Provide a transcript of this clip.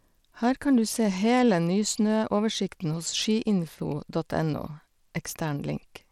Her kan du se hele nysnø-oversikten hos skiinfo.no (ekstern link).